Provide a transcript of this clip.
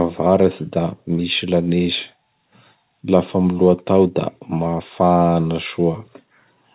fahavaratsy da misy lanezy; Lafa ami lohatao da mafana soa.